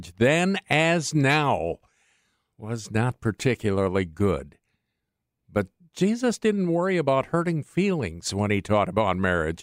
then as now was not particularly good. But Jesus didn't worry about hurting feelings when he taught about marriage,